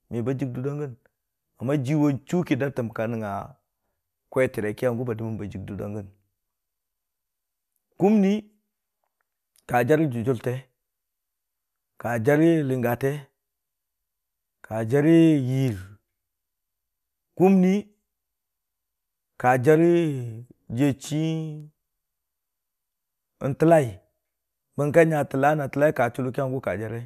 me ba jəg durdə gən ə kiwi chuu ki də təm kə nangngə kwitərəi ki həngu ba dəmən ba jəg durdə gən kumni kə jərə dujulte kə jərə ləngəte, kə jərə yiir, kumni kə jərə jiyə chii n'tələi nanyə tələi kə chəluki kə jərə.